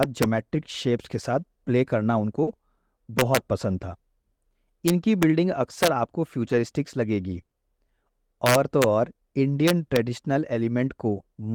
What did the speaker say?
geometric shapes के साथ play करना उनको बहुत पसंद था इनकी बिल्डिंग अक्सर आपको फ्यूचरिस्टिक्स लगेगी और तो और इंडियन ट्रेडिशनल एलिमेंट को